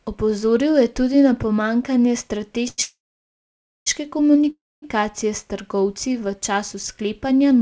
Opozoril je tudi na pomanjkanje strateške komunikacije s trgovci v času sklepanja